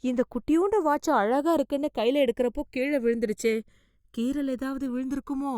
இந்த குட்டியூண்டு வாட்சு அழகா இருக்குன்னு கைல எடுக்கறப்போ கீழ விழுந்துடுச்சே... கீறல் எதாவது விழுந்துருக்குமோ...